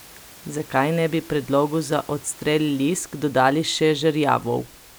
Zakaj ne bi predlogu za odstrel lisk dodali še žerjavov?